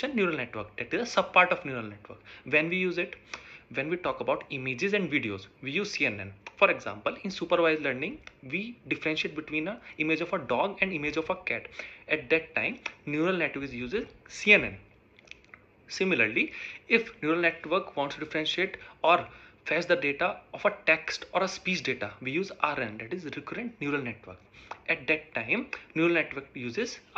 neural network. That is a subpart of neural network. When we use it, when we talk about images and videos, we use CNN. For example, in supervised learning, we differentiate between a image of a dog and image of a cat. At that time, neural network uses CNN. Similarly, if neural network wants to differentiate or fetch the data of a text or a speech data we use RNN that is recurrent neural network at that time neural network uses